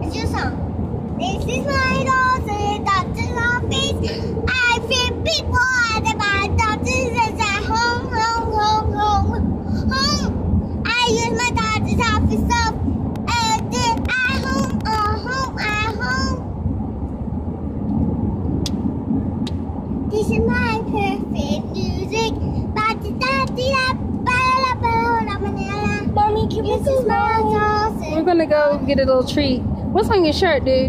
gonna go get a little treat. What's on your shirt, dude?